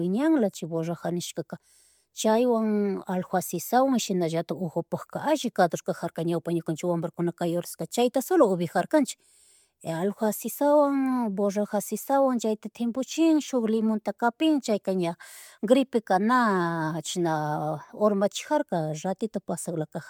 wiñanla chay borraja nishkaka chaywan aljua sisawan shinallatik ojupuka alli kadorkajarka ñaewpa ñukanchi wambra kuna kay huras chayta solo upiarjakanchik. Aljua sisawan borraja sisawan chayta timbuchin suk limonta kapin chayka ña, gripe ka na chishna urmachijarka ratitu pasharlakajarka